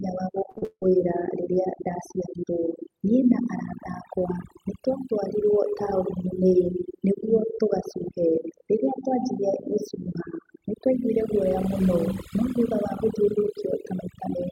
wa gũkungũĩra rĩrĩa ndaciarirwo. Nĩ na arata akwa nĩtwatwariruo taũninĩ nĩgetha tũgacuhe. Rĩrĩa twanjirie gũcuha nĩtwaiguire guoya mũno no thutha wa gũthiũrũrũkio ta maita merĩ